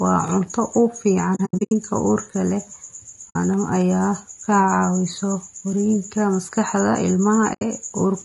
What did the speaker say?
Waa cunto u fiican haweenka uurka leh maadaama ay ka caawiso korriinka maskaxda ilmaha ee uurka.